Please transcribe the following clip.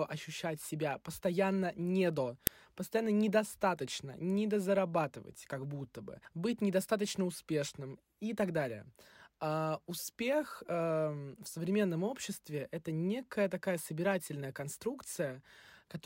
ощущать себя постоянно недо, постоянно недостаточно, недозарабатывать, как будто бы, быть недостаточно успешным и так далее. А, успех э, в современном обществе — это некая такая собирательная конструкция,